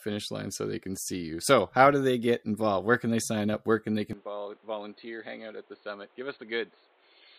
finish line so they can see you. So, how do they get involved? Where can they sign up? Where can they can vol- volunteer, hang out at the summit? Give us the goods.